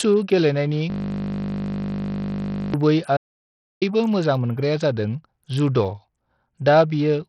गेलेनायनि गुबै बयबो मोजां मोनग्राया जादों जुद', दा बियो